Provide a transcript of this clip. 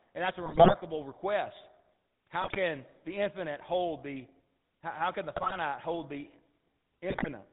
And that's a remarkable request. How can the infinite hold the how can the finite hold the infinite?